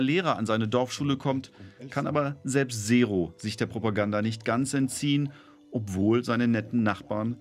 Lehrer an seine Dorfschule kommt, kann aber selbst Zero sich der Propaganda nicht ganz entziehen, obwohl seine netten Nachbarn